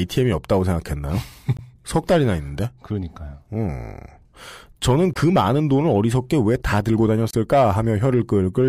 ATM이 없다고 생각했나요? 석 달이나 있는데? 그러니까요. 음. 저는 그 많은 돈을 어리석게 왜 다 들고 다녔을까 하며 혀를 끌끌